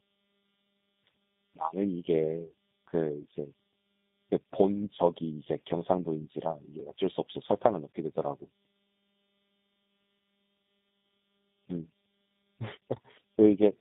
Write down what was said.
나는 이게 그 이제 이렇게 본 적이 이제 경상도인지라 이게 어쩔 수 없어 설탕을 넣게 되더라고. 음. 그 이제